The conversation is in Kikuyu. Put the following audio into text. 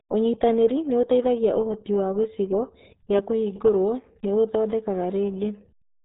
Ũnyitanĩri nĩ ũteithagĩrĩria ũhoti na gĩcigo gĩa kũhingũrwo nĩ ithondeka rĩngĩ